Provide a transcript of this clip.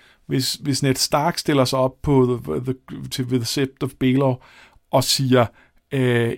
hvis, hvis Ned Stark stiller sig op på the, the, til The Sept of Baelor og siger, øh,